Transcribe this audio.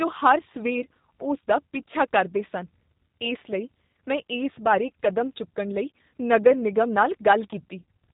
ਜੋ ਹਰ ਸਵੇਰ ਉਸ ਦਾ ਪਿੱਛਾ ਕਰਦੇ ਸਨ ਇਸ ਲਈ, ਮੈਂ ਇਸ ਬਾਰੇ ਕਦਮ ਚੁੱਕਣ ਲਈ ਨਗਰ ਨਿਗਮ ਨਾਲ ਗੱਲ ਕੀਤੀ